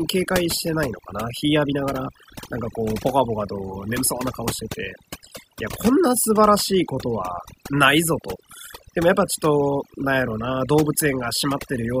に警戒してないのかな。火浴びながら、なんかこう、ポカポカと眠そうな顔してて、いや、こんな素晴らしいことはないぞと。でもやっぱちょっと、なんやろな、動物園が閉まってる様